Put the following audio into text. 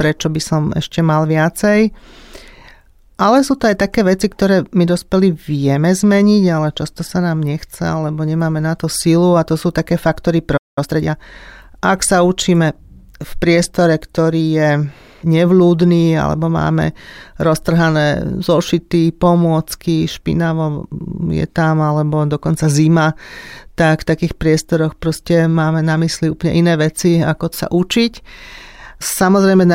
prečo by som ešte mal viacej. Ale sú to aj také veci, ktoré my dospelí vieme zmeniť, ale často sa nám nechce, alebo nemáme na to silu a to sú také faktory prostredia. Ak sa učíme v priestore, ktorý je nevľúdny, alebo máme roztrhané zošity, pomôcky, špinavo je tam, alebo dokonca zima, tak v takých priestoroch proste máme na mysli úplne iné veci, ako sa učiť. Samozrejme, v